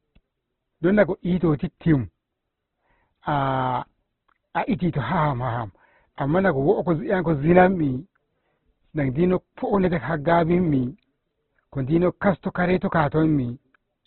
dan nako itotit tim itito haham haham amma nako hokoshi zinammi nako dino foanote gabimmi ko dino kasto kareto ka kammi